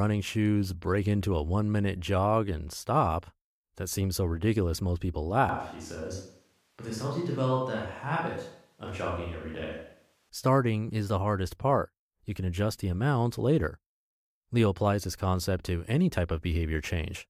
running shoes, break into a one minute jog, and stop. That seems so ridiculous, most people laugh, he says. But this helps you develop the habit of jogging every day. Starting is the hardest part. You can adjust the amount later. Leo applies this concept to any type of behavior change.